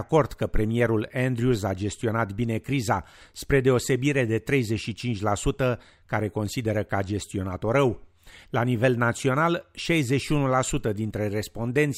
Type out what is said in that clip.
acord că premierul Andrews a gestionat bine criza, spre deosebire de 35% care consideră că a gestionat-o rău. La nivel național, 61% dintre respondenți